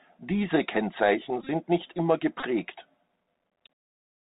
Diese Kennzeichen sind nicht immer geprägt.